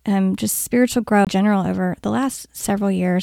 um, just spiritual growth general over the last several years.